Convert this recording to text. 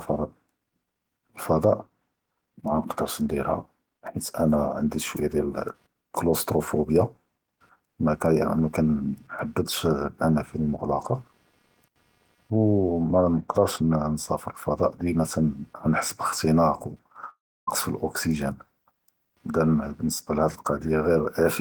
ללפארסה, מאנקד’רש נדרהא ח’ית אנא ע’נדי שוווי דיאל קלוסטרופוביה, מקא מיכ’נד’חדש אלאמאקאן אלמגלוקה ו מאנקד’רש נ נספאר ללפארסה, נכס בלאח’תנאק ו נק’ס פ אלאוקסיג’ן, באלניסבה להאד אלק’דיה, ג’יר עאפנא